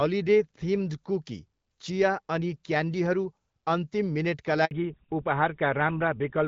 holiday themed cookie, चिया अनि क्यान्डीहरू अन्तिम मिनेटका लागि उपहारका राम्रा विकल्प